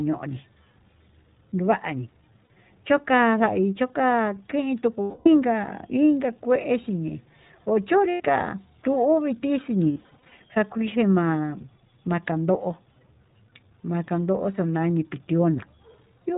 xañuuoni yuu vañii, chokanda hí choka'a kintuu kuu inká inka kué xhiñii ochunri ka'a tu hu vitichi ñii, kakuixhi ma'a makando makando xemani kitioná yuu